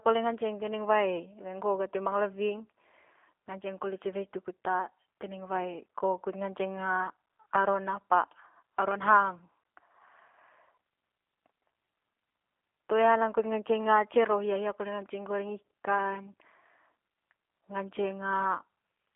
kole ngaceng teneng wae eme ngo ga toe ma lewing, ngaceng kole le cewe hitu teneng wae ko kut ngace aron'aron hang toe hanang kut ngace cero hia hia kole ngaceng goreng ikan ngaceng